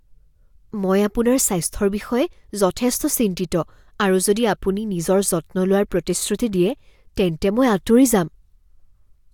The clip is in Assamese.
মই আপোনাৰ স্বাস্থ্যৰ বিষয়ে যথেষ্ট চিন্তিত আৰু যদি আপুনি নিজৰ যত্ন লোৱাৰ প্ৰতিশ্ৰুতি দিয়ে তেন্তে মই আঁতৰি যাম।